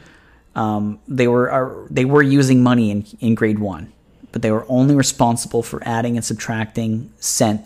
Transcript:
um, they were are, they were using money in, in grade one, but they were only responsible for adding and subtracting cents